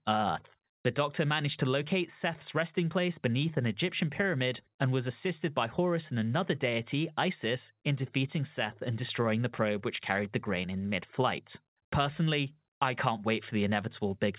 Earth. The doctor managed to locate Seth's resting place beneath an Egyptian pyramid and was assisted by Horus and another deity, Isis, in defeating Seth and destroying the probe which carried the grain in mid flight. Personally, I can't wait for the inevitable Big